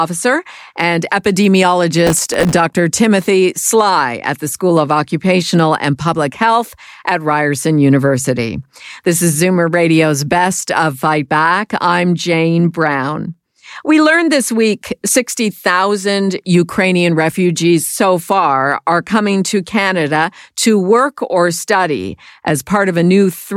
officer, and epidemiologist Dr. Timothy Sly at the School of Occupational and Public Health at Ryerson University. This is Zoomer Radio's Best of Fight Back. I'm Jane Brown. We learned this week 60,000 Ukrainian refugees so far are coming to Canada to work or study as part of a new three